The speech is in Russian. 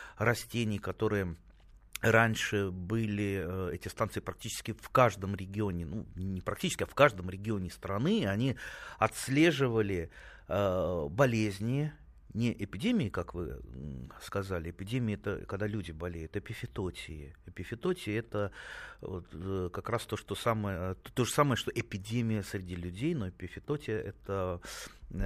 растений, которые Раньше были э, эти станции практически в каждом регионе, ну не практически, а в каждом регионе страны. Они отслеживали э, болезни, не эпидемии, как вы сказали, эпидемии это когда люди болеют, эпифитотии. Эпифитотии это вот, э, как раз то, что самое, то, же самое, что эпидемия среди людей, но эпифитотия это